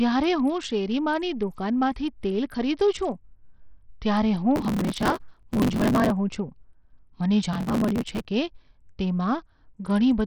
જ્યારે હું શેરીમાંની દુકાનમાંથી તેલ ખરીદું છું ત્યારે હું હંમેશા મૂંઝવણમાં રહું છું. મને જાણવા મળ્યું છે કે તેમાં ઘણી